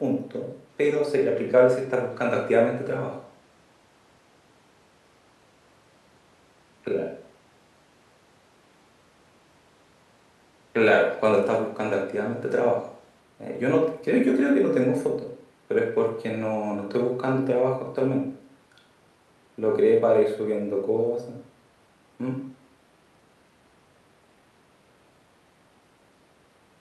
punto, pero sería aplicable si estás buscando activamente trabajo. Claro. Claro, cuando estás buscando activamente trabajo. Eh, yo no t- creo, yo creo que no tengo foto, pero es porque no, no estoy buscando trabajo actualmente. Lo creé para ir subiendo cosas. ¿Mm?